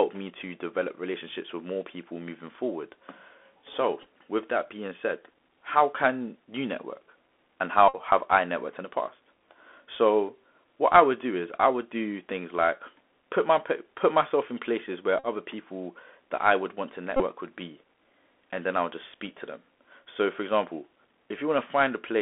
helped me to develop relationships with more people moving forward. So, with that being said, how can you network? And how have I networked in the past? So what I would do is I would do things like put my put myself in places where other people that I would want to network would be, and then I would just speak to them. So, for example, if you want to find a